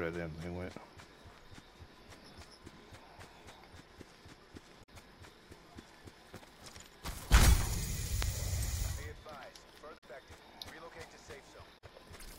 that damn thing went.